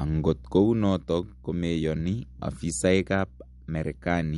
Angot kounotok komeyoni ofisaek ap marekani